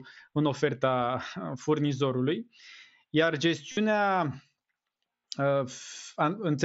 în oferta furnizorului. Iar gestiunea uh,